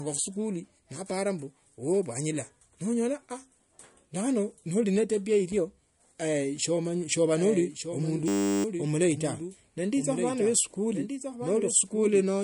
khusikulu naparanga mbu oh aila nonyola aa bulano ndi netabia ario shioba noli omundu omulayi tawe. Nendicha khubana ba esikuli noli khusikuli noli